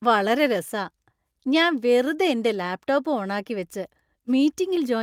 വളരെ രസാ. ഞാൻ വെറുതെ എന്‍റെ ലാപ്ടോപ്പും ഓണാക്കി വെച്ച് മീറ്റിംഗിൽ ജോയിൻ